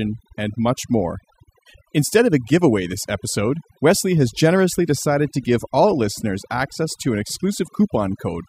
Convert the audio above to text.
and much more. Instead of a giveaway this episode, Wesley has generously decided to give all listeners access to an exclusive coupon code